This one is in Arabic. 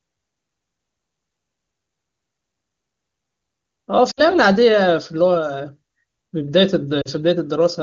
اه في الايام العاديه في اللغه في بداية الد- في بداية الدراسة